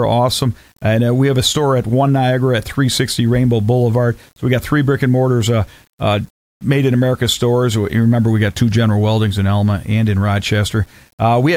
Awesome. And uh, we have a store at 1 Niagara at 360 Rainbow Boulevard. So we got three brick and mortars. Uh, uh Made in America stores. remember, we got two General Weldings in Elma and in Rochester. Uh, we have